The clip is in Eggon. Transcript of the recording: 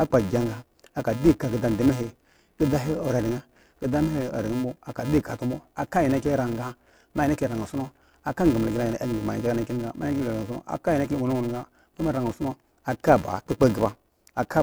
a kpo agya ge a diko monyen ba zo he a kpo agya ge a diko keda a mi ba keda me a wo reren keda mi aw raren a vadi ka a ka anyen kyde ba rang ga mi aka ba agma li viga